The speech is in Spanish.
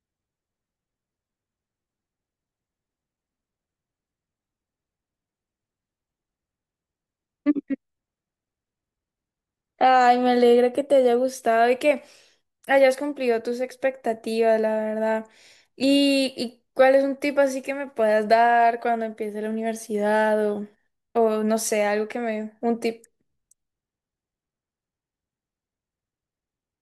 Ay, me alegra que te haya gustado y que hayas cumplido tus expectativas, la verdad. ¿Y, y cuál es un tip así que me puedas dar cuando empiece la universidad o, o no sé, algo que me, un tip?